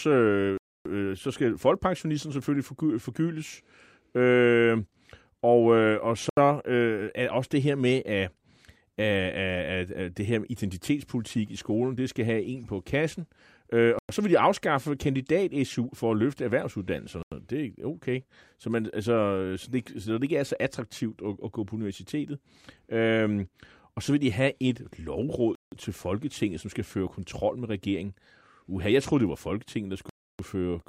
øh, øh så skal folkepensionisten selvfølgelig forgy- forgyldes. Øh, og, øh, og så øh, er også det her med, at, at, at, at det her med identitetspolitik i skolen, det skal have en på kassen. Øh, og så vil de afskaffe kandidat-SU for at løfte erhvervsuddannelserne. Det er okay. Så, man, altså, så, det, så det ikke er så attraktivt at, at gå på universitetet. Øh, og så vil de have et lovråd til Folketinget, som skal føre kontrol med regeringen. Uha, jeg troede, det var Folketinget, der skulle føre